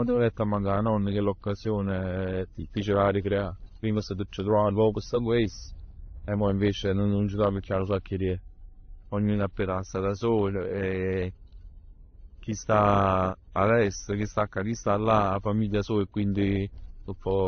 venett a mancà 'a nonna, chell'occasione fece arecreà. Prima volevamo passà nu poc 'e tiemp cu ess e mo invece nun ci truvamm chuiù a nu sacc 'e tiemp. Ognuno 'a pigliato 'a strada soja e chi sta a l'est, chi sta ccà, chi sta là cu 'a famiglia soja e quindi nun